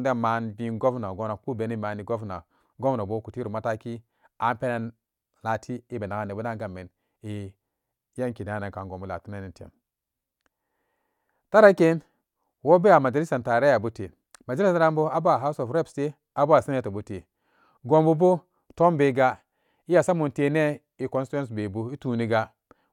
mani gomna ko ma ku merin mabin gomna, gomna bo ku tero mataki an penan kamati ɛ be nagan ne buden gambem ɛ yanki danan gonbu la tunanan teyan tara ken wo bewa majalisan tarayya bute, majalisa den bo, abewa house of reps te abewa senoto bute, gonbu bo tombe ga iya samum tenen e constituensy bebu, ɛ tuniga